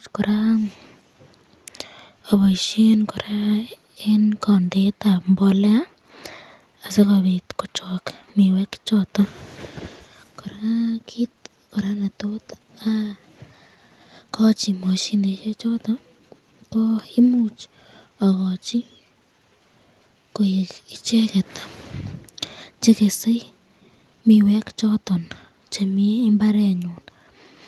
koraa aboisyen koraa eng kandeetab mbolea asikobit kochok miwek choton, koraa kit koraa netot akachi mashinishek choton, ko imuch akochi koek icheket chekese miwek choton chemi imbarenyun,